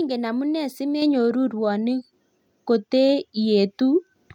ingen amune simenyoruu rwonik kotee ietuu?